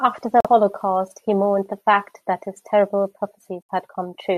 After the Holocaust, he mourned the fact that his terrible prophecies had come true.